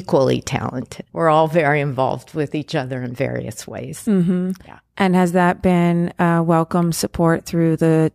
equally talented. We're all very involved with each other in various ways. Mm-hmm. Yeah. And has that been uh, welcome support through the